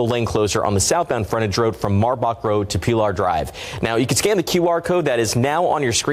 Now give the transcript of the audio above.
lane closure on the southbound frontage road from Marbach Road to Pilar Drive. Now you can scan the QR code that is now on your screen